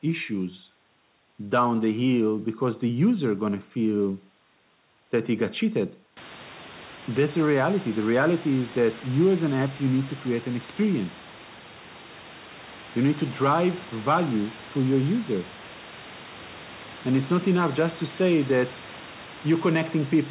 issues down the hill because the user going to feel that he got cheated. That's a reality. The reality is that you as an app, you need to create an experience. You need to drive value to your user. And it's not enough just to say that you connecting